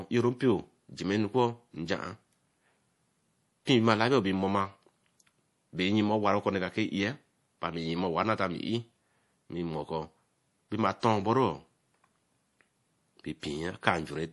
etitɔɔ